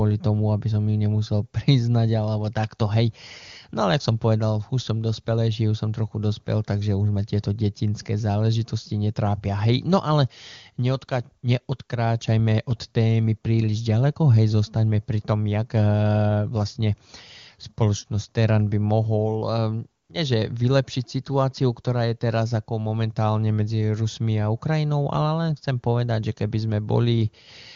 kvôli tomu, aby som ju nemusel priznať alebo takto, hej. No ale jak som povedal, už som dospelejší, už som trochu dospel, takže už ma tieto detinské záležitosti netrápia, hej. No ale neodka- neodkráčajme od témy príliš ďaleko, hej, zostaňme pri tom, jak e, vlastne spoločnosť Teran by mohol e, nie že vylepšiť situáciu, ktorá je teraz ako momentálne medzi Rusmi a Ukrajinou, ale len chcem povedať, že keby sme boli e,